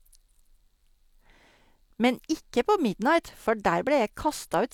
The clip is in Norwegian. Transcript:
Men IKKE på Midnight, for der ble jeg kasta ut